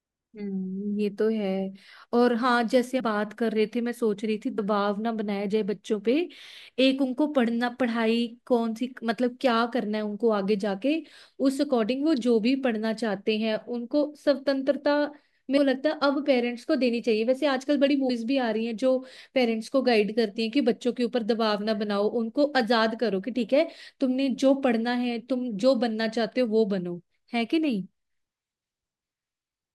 हम्म ये तो है और हाँ जैसे बात कर रहे थे मैं सोच रही थी दबाव ना बनाया जाए बच्चों पे एक उनको पढ़ना पढ़ाई कौन सी मतलब क्या करना है उनको आगे जाके उस अकॉर्डिंग वो जो भी पढ़ना चाहते हैं उनको स्वतंत्रता मेरे को लगता है अब पेरेंट्स को देनी चाहिए वैसे आजकल बड़ी मूवीज भी आ रही हैं जो पेरेंट्स को गाइड करती हैं कि बच्चों के ऊपर दबाव ना बनाओ उनको आजाद करो कि ठीक है तुमने जो पढ़ना है तुम जो बनना चाहते हो वो बनो है कि नहीं